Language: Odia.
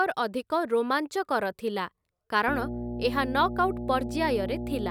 ଅଧିକ ରୋମାଞ୍ଚକର ଥିଲା, କାରଣ ଏହା ନକ୍‌ଆଉଟ୍ ପର୍ଯ୍ୟାୟରେ ଥିଲା ।